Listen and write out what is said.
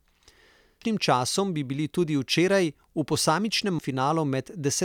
takšnim časom bi bili tudi včeraj v posamičnem finalu med